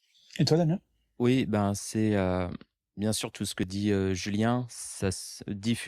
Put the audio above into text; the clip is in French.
Et toi Damien Oui, ben c'est euh, bien sûr tout ce que dit euh, Julien, ça se diffuse